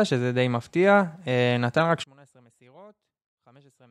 שזה די מפתיע, נתן רק 18 מסירות, 15 מהן